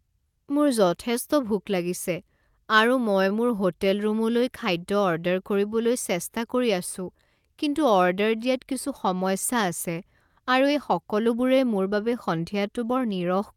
মোৰ যথেষ্ট ভোক লাগিছে আৰু মই মোৰ হোটেল ৰুমলৈ খাদ্য অৰ্ডাৰ কৰিবলৈ চেষ্টা কৰি আছোঁ কিন্তু অৰ্ডাৰ দিয়াত কিছু সমস্যা আছে আৰু এই সকলোবোৰে মোৰ বাবে সন্ধিয়াটো বৰ নিৰস